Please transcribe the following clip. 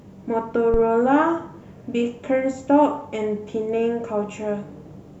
Motorola Birkenstock and Penang Culture